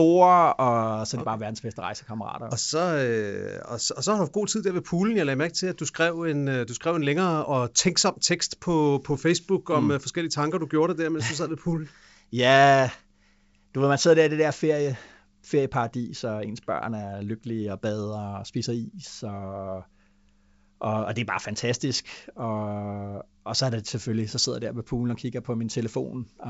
store, og så er de bare verdens bedste rejsekammerater. Og så, øh, og, så, og så har du haft god tid der ved poolen. Jeg lagde mærke til, at du skrev en, øh, du skrev en længere og tænksom tekst på, på Facebook om mm. Øh, forskellige tanker, du gjorde der, mens du sad ved poolen. ja, du ved, man sidder der i det der ferie ferieparadis, og ens børn er lykkelige og bader og spiser is, og, og, og det er bare fantastisk. Og, og så er det selvfølgelig, så sidder jeg der ved poolen og kigger på min telefon